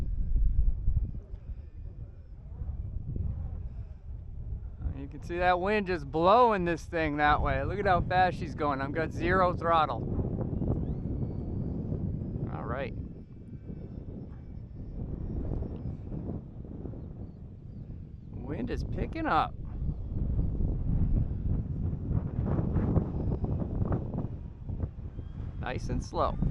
You can see that wind just blowing this thing that way. Look at how fast she's going. I've got zero throttle. All right. Wind is picking up. Nice and slow.